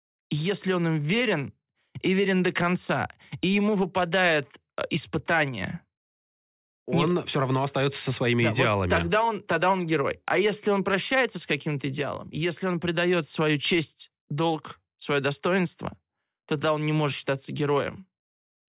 если он им верен, и верен до конца, и ему выпадает э, испытание, он Нет. все равно остается со своими да, идеалами. Вот тогда, он, тогда он герой. А если он прощается с каким-то идеалом, если он предает свою честь, долг, свое достоинство, тогда он не может считаться героем.